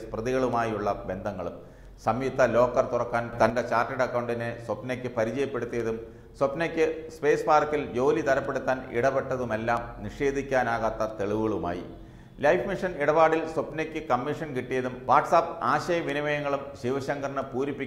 പ്രതികളുമായുള്ള ബന്ധങ്ങളും സംയുക്ത ലോക്കർ തുറക്കാൻ തൻ്റെ ചാർട്ടേഡ് അക്കൗണ്ടിനെ സ്വപ്നയ്ക്ക് പരിചയപ്പെടുത്തിയതും സ്വപ്നയ്ക്ക് സ്പേസ് പാർക്കിൽ ജോലി തരപ്പെടുത്താൻ ഇടപെട്ടതുമെല്ലാം നിഷേധിക്കാനാകാത്ത തെളിവുകളുമായി ലൈഫ് മിഷൻ ഇടപാടിൽ സ്വപ്നയ്ക്ക് കമ്മീഷൻ കിട്ടിയതും വാട്സാപ്പ് ആശയവിനിമയങ്ങളും ശിവശങ്കറിന് പൂരിപ്പിക്കാൻ